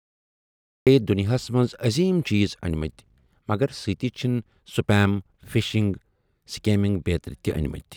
اِنٹرنیٚٹن گۄڈَے دُنیاہس منٛز عظیم چیز أنمٕتۍ، مگر سۭتی چھِن سٕپیم، پِھشِنٛگ، سٕکیمِنٛگ بیترِ تہِ أنمٕتۍ۔